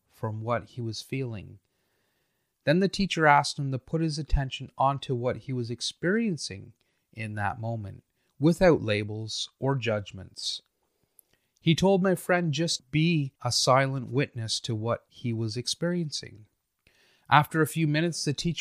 from what he was feeling. Then the teacher asked him to put his attention onto what he was experiencing in that moment, without labels or judgments. He told my friend just be a silent witness to what he was experiencing. After a few minutes, the teacher